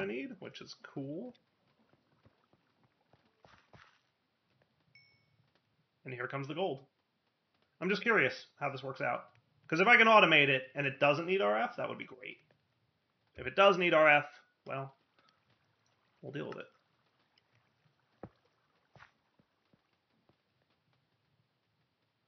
to need, which is cool. And here comes the gold. I'm just curious how this works out. Because if I can automate it and it doesn't need RF, that would be great. If it does need RF, well, we'll deal with it.